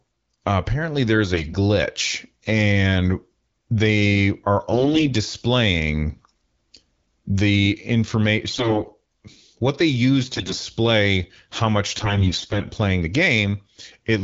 uh, apparently there's a glitch and they are only displaying the information. So, what they use to display how much time you've spent playing the game, it